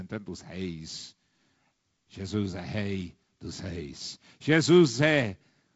dos reis. Jesus é rei dos reis. Jesus é